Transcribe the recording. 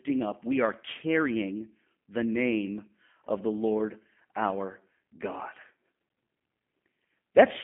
up, we are carrying the name of the Lord our God. That's